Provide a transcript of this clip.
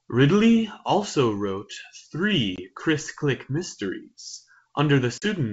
Ridley also wrote three Chris Klick mysteries under the pseudonym